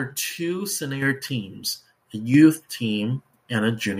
are two senior teams, a youth team and a junior